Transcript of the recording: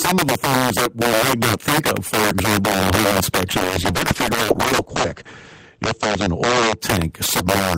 some of the things that we might not think of, for example, in a home inspection, is you better figure out real quick if there's an oil tank submerged.